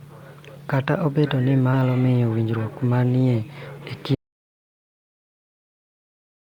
Kata obedo ni mano nyalo miyo winjruok ma ni e kindgi